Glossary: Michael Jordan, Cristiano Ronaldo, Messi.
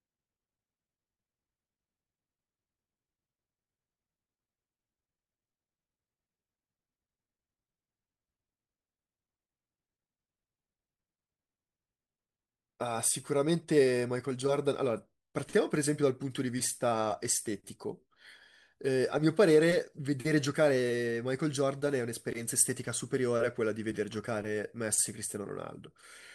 Ah, sicuramente Michael Jordan. Allora, partiamo per esempio dal punto di vista estetico. Eh, a mio parere, vedere giocare Michael Jordan è un'esperienza estetica superiore a quella di vedere giocare Messi e Cristiano Ronaldo.